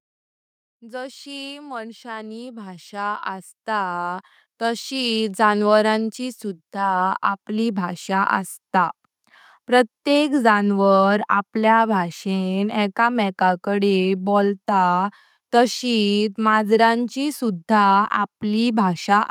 जशी माशांनी भाषा अस्तात, तशीत जानवरांची सुधा आपली भाषा असता। प्रत्येक जानवार आपल्या भाषेने एका मेंका कडे बोलता। तशीत मांजरांची सुधा आपली भाषा